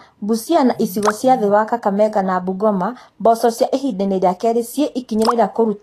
Busia na icigo cia thĩ wa Kakamega na Bungoma, mboco cia ĩhindainĩ rĩa kerĩ cĩe ikinyainĩ rĩa kũrũta